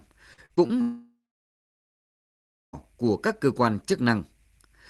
cũng của các cơ quan chức năng.